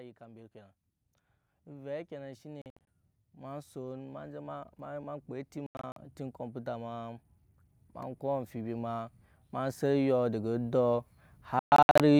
gyap oŋɛ shine ma son maje ma kpa eti ma eti kɔpota ma ma ko amfibi ma a set yu de ke do har